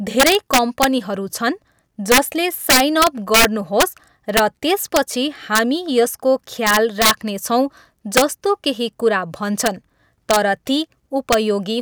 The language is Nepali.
धेरै कम्पनीहरू छन् जसले 'साइन अप गर्नुहोस्, र त्यसपछि हामी यसको ख्याल राख्नेछौँ' जस्तो केही कुरा भन्छन् तर ती उपयोगी